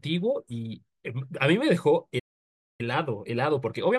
antiguo y eh, a mí me dejó helado, helado, porque